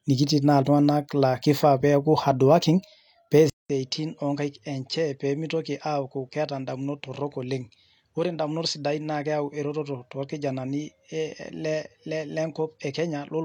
nikitii sai naa kifaa pee eku hardwokin pee ess isitian onkaik enye naa keyau eretoto lenkop ekenya